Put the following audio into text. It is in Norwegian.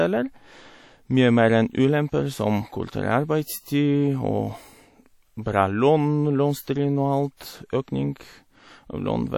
mye mer enn ulemper, som kortere arbeidstid og bra lønn, lønnstrinn og alt, økning av lønn